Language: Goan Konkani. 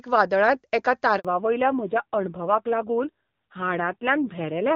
वादळांत एका तारवावयल्या म्हज्या अणभवाक लागून हाडांतल्यान भेरेलें